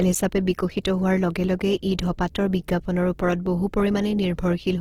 হিচাপে বিকশিত হোৱাৰ লগে লগে ই ধঁপাতৰ বিজ্ঞাপনৰ ওপৰত বহু পৰিমাণে নিৰ্ভৰশীল